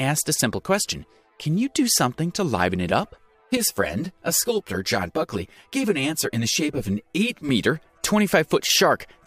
asked a simple question Can you do something to liven it up? His friend, a sculptor, John Buckley, gave an answer in the shape of an 8 meter, 25 foot shark